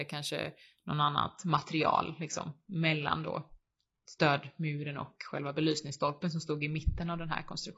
kanske någon annat material liksom, mellan då stödmuren och själva belysningsstolpen som stod i mitten av den här konstruktionen.